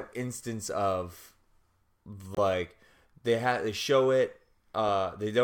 instance of like they have they show it, uh, they don't